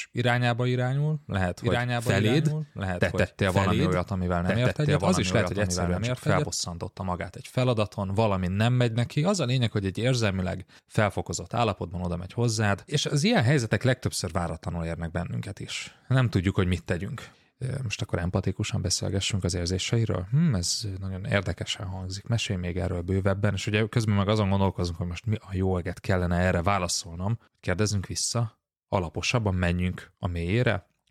irányába irányul, lehet, hogy feléd, te tettél valami olyat, amivel nem ért egyet, az is lehet, hogy egyszerűen csak felbosszantotta magát egy feladaton, valami nem megy neki, az a lényeg, hogy egy érzelmileg felfokozott állapotban oda megy hozzád, és az ilyen helyzetek legtöbbször váratlanul érnek bennünket is. Nem tudjuk, hogy mit tegyünk most akkor empatikusan beszélgessünk az érzéseiről? Hm, ez nagyon érdekesen hangzik, Mesélj még erről bővebben, és ugye közben meg azon gondolkozunk, hogy most mi a jó eget kellene erre válaszolnom, kérdezünk vissza, alaposabban menjünk a mélyére,